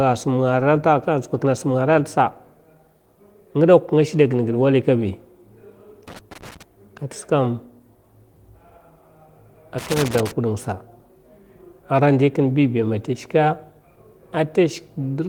a sim nga arata nga dak nga shida kin gid walikabi kat’sa kam a king dang kud ngasa a ndikin inbibiya rama ta. Shka ata shka